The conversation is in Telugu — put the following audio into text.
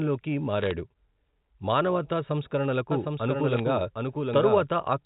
మారాడు, మానవతా సంస్కరణలకు అనుకూలంగా తరువాత